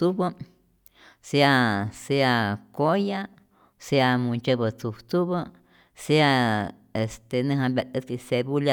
sea sea koya, sea muntzyäpä tzujtzupä, sea este näjampya't äjtyät cebulya